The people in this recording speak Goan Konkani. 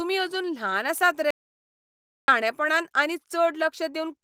तुमी अजून ल्हान आसात शाणेपणान आनी चड लक्ष दिवन